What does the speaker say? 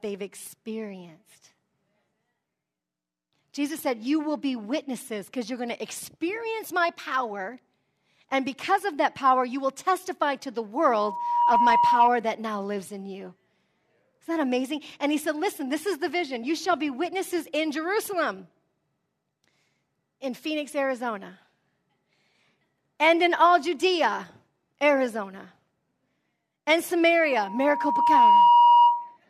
they've experienced. Jesus said, You will be witnesses because you're going to experience my power and because of that power, you will testify to the world of my power that now lives in you. Isn't that amazing? And he said, Listen, this is the vision. You shall be witnesses in Jerusalem, in Phoenix, Arizona, and in all Judea, Arizona, and Samaria, Maricopa County,